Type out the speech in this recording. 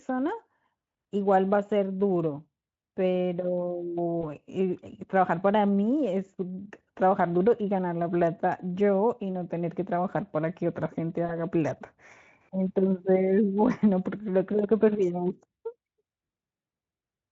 persona igual va a ser duro, pero eh, eh, trabajar para mí es g- trabajar duro y ganar la plata yo y no tener que trabajar para que otra gente haga plata. Entonces, bueno, porque lo creo que prefiero.